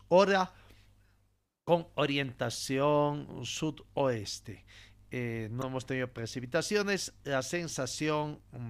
hora con orientación sudoeste. Eh, no hemos tenido precipitaciones, la sensación